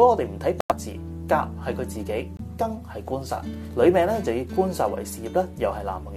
果我哋唔睇八字，甲係佢自己，庚係官煞，女命咧，就以官煞為事業啦，又係男朋